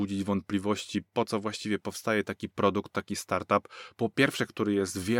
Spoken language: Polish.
budzić wątpliwości, po co właściwie powstaje taki produkt, taki startup. Po pierwsze, który jest